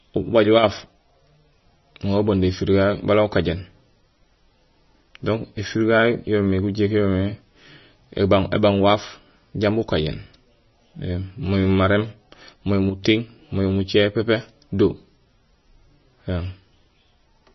ubaaj waaf nuŋaar ubando éfiirgo yayu bala ukajéén donc éfiirgo yayu yo yoomé gujékuyo yoomé é-ébang waaf janbi ukajéén éém mooy maréém mooy mutiiŋ mooy mucé pépé do éém